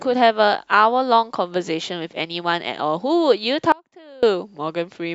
could have a hour long conversation with anyone at all who would you talk to Morgan-Freeman